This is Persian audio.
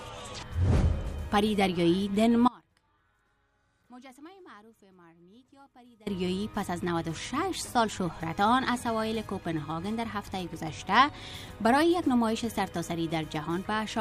پری دریایی دنمارک دریایی پس از 96 سال شهرت آن از سوایل کوپنهاگن در هفته گذشته برای یک نمایش سرتاسری در جهان به